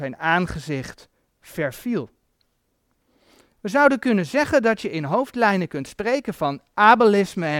zijn aangezicht verviel. We zouden kunnen zeggen dat je in hoofdlijnen kunt spreken van Abelisme en